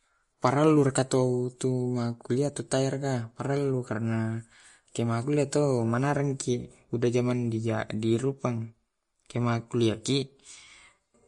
Parallur ri katau tu makkullia tu taraiga parelu karena ke makkullia tu manarang ki uda jaman di-di rupang. Ke makkulliah ki